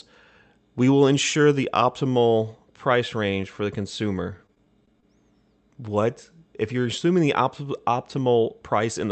we will ensure the optimal price range for the consumer. What? If you're assuming the op- optimal price in the